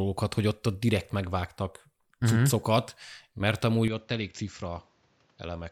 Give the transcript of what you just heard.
dolgokat, hogy ott, ott direkt megvágtak mhm. cuccokat, uh-huh. mert amúgy ott elég cifra elemek